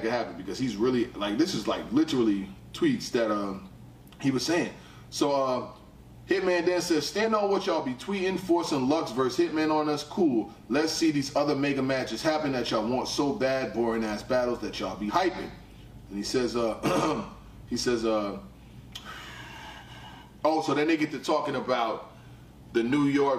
could happen because he's really like this is like literally tweets that um he was saying. So uh Hitman then says, stand on what y'all be tweeting, forcing Lux versus Hitman on us, cool. Let's see these other mega matches happen that y'all want so bad, boring ass battles that y'all be hyping. And he says, uh, he says, uh, oh, so then they get to talking about the New York